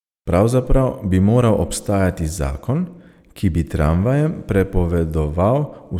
Pravzaprav bi moral obstajati zakon, ki bi tramvajem prepovedoval